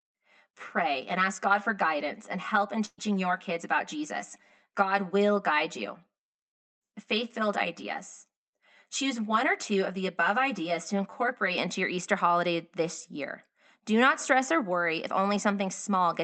Pray and ask God for guidance and help in teaching your kids about Jesus. God will guide you. Faith filled ideas. Choose one or two of the above ideas to incorporate into your Easter holiday this year. Do not stress or worry if only something small gets